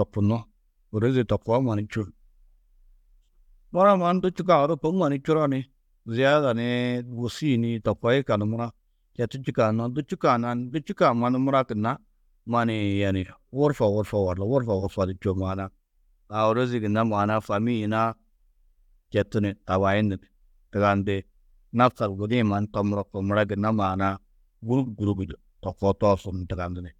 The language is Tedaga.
njusopunnó. Ôroze to koa mannu čû. Mura mannu du čîkã, odu kômma ni čuro ni ziyeda nii, wôsii to koo yikallu, mura četu čîkã noo, du čûkã na, du čûkã mannu, mura gunna manii yaanii gurfa, gurfa walla gurfa gurfa du čûo maana-ã. A ôrozi gunna famîi hunaã četu ni tabaayundu ni tugandi. Nafsal gudi-ĩ mannu to muro koo, mura gunna maana-ã gûrub, gûrub du to koo toorsu ni tugandudi.